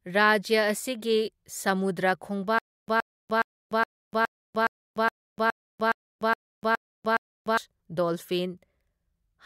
ꯔꯥꯖ꯭ꯌ ꯑꯁꯤꯒꯤ ꯁꯃꯨꯗ꯭ꯔ ꯈꯣꯡꯕꯥꯜꯗ ꯗꯣꯜꯐꯤꯟ,